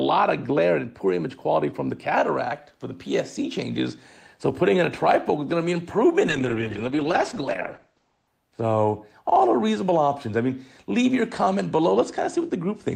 lot of glare and poor image quality from the cataract for the PSC changes. So putting in a trifocal is going to be improvement in their vision. There'll be less glare. So all are reasonable options. I mean, leave your comment below. Let's kind of see what the group thinks.